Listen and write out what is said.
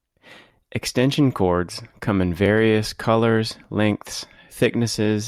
Extension cords come in various colors, lengths, thicknesses